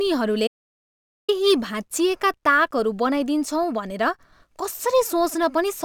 उनीहरूले यी भाँचिएका ताकहरू बनाइदिन्छौँ भनेर कसरी सोच्न पनि